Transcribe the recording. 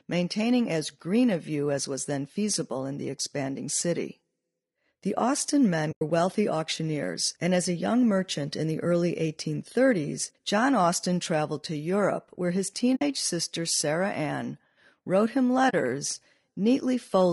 maintaining as green a view as was then feasible in the expanding city. The Austen men wealthy auctioneers, and as a young merchant in the early 1830s, John Austen traveled to Europe, where his teenage sister Sarah Ann wrote him letters, neatly